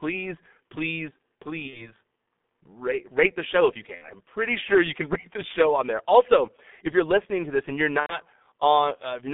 please please please Rate, rate the show if you can. I'm pretty sure you can rate the show on there. Also, if you're listening to this and you're not on, uh, if you're